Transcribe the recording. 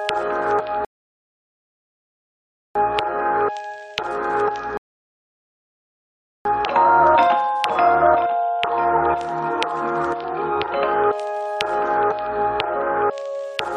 you